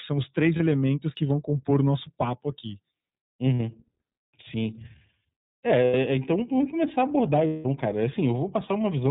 que são os três elementos que vão compor o nosso papo aqui. Uhum. Sim. É, é, é então vamos começar a abordar então, cara. É assim, eu vou passar uma visão